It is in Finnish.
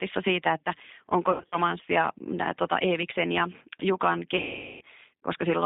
siitä, että onko nyt romanssia nää, tota Eeviksen ja Jukan koska silloin